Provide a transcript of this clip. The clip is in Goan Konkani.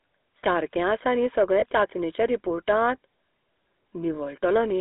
सारकें आसा न्ही सगळें चांचणेच्या रिपोर्टांत? निवळटलों न्ही